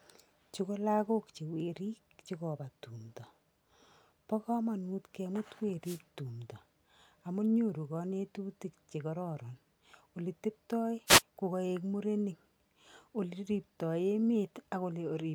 chuu ko lagok che werik cho kobaa tumdoo, baa kamaut kemut werik tumdoo amu nyoruu kanenutik che kararak, oleteptai yakoek murenik ole reptai emet ak ole